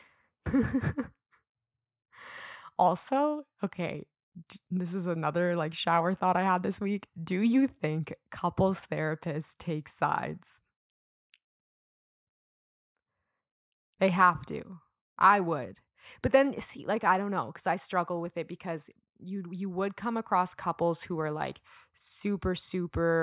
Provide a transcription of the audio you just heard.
also, okay, this is another like shower thought I had this week. Do you think couples therapists take sides? They have to. I would. But then see, like I don't know, because I struggle with it because you you would come across couples who are like super super